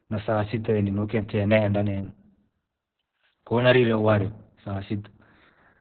na saa sita yani nokintu che neenda nini, konarire wari, saa sita,